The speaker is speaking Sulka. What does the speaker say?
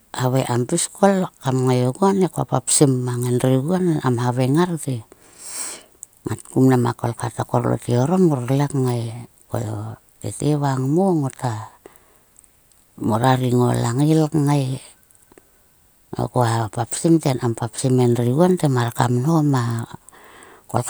havei kam pis kol kam ngaiguon he koa papsim mang endri guon kam haveng n garte. Ngat ku ma kolkha to korlotge orom, ngrorle kngai, ko tete va ngmo ngota, ngrora ring o langail kngai. Ko koa papsimte, en kam papsim endriguonte mar kam nho ma kol